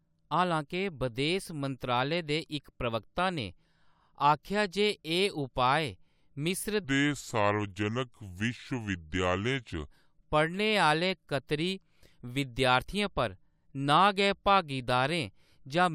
हालांके, बदेस मंत्रालय दे इक प्रवक्ता ने आखेआ जे एह्‌‌ उपाय मिस्र दे सार्वजनक विश्वविद्यालयें च पढ़ने आह्‌‌‌ले कतरी विद्यार्थियें पर, ना गै भागीदारें जां